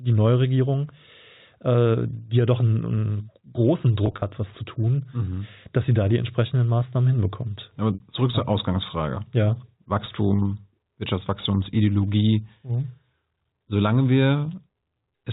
die neue Regierung, äh, die ja doch einen, einen, großen Druck hat, was zu tun, mhm. dass sie da die entsprechenden Maßnahmen hinbekommt. Aber zurück zur Ausgangsfrage. Ja. Wachstum, Wirtschaftswachstumsideologie. Mhm. Solange wir es